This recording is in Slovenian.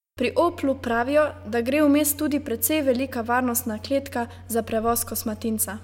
Pri Oplu pravijo, da gre vmes tudi precej velika varnostna kletka za prevoz kosmatinca.